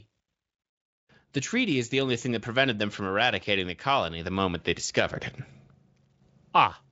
The treaty is the only thing that prevented them from eradicating the colony the moment they discovered it. Ah.